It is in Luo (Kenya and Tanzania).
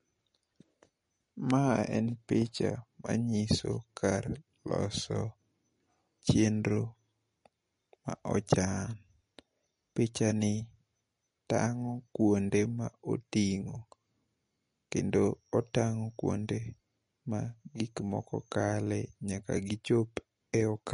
Ma en picha manyiso kar loso chenro ma ochan. Pichani tangó kuonde ma otingó, kendo otangó kuonde ma gik moko kale nyaka gichop e